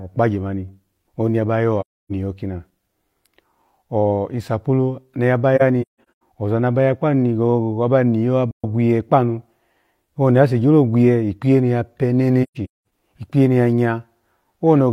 okpagye mani, oni abiyo wukoniyo kina, ah isapalu ni abaya ni oza nabaya kpanu go go go go aba niya, aba gwiye kpanu owoni ase gyolo gwinye ikpiyenu ya pe neneshi, kpiyenu ya nya, oweni oga